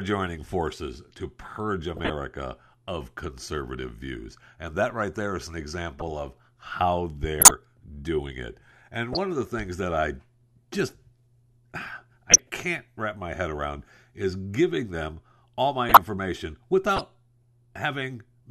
joining forces to purge America of conservative views. And that right there is an example of how they're doing it. And one of the things that I just I can't wrap my head around is giving them all my information without having